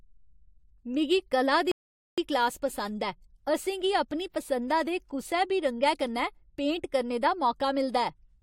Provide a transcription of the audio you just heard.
मिगी कला दी क्लास पसंद ऐ। असें गी अपनी पसंदा दे कुसै बी रंगै कन्नै पेंट करने दा मौका मिलदा ऐ।